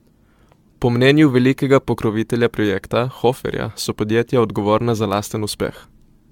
Po mnenju velikega pokrovitelja projekta, Hoferja, so podjetja odgovorna za lasten uspeh.